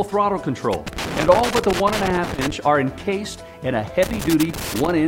throttle control. And all but the 1.5 inch are encased in a heavy duty 1